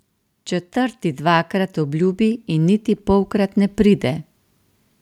Četrti dvakrat obljubi in niti polkrat ne pride.